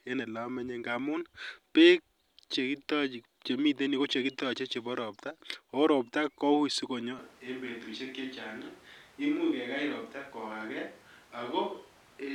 en elamenye ngamun beek chiten yu ko chekitache chebo ropta, oo ropta koui si konyo en betusiek chechang. Imuch kekakany ropta kokake ago